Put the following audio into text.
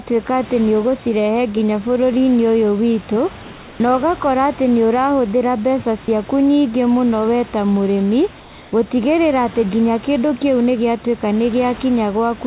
ũratuĩka atĩ nĩ ũgũcirehe nginya bũrũri-inĩ ũyũ witũ, na ũgakora atĩ nĩ ũrahũthĩra mbeca ciaku nyingĩ mũno we ta mũrĩmi, gũtigĩrĩra atĩ nginya kĩndũ kĩu nĩ gĩatuĩka nĩ gĩakiya gwaku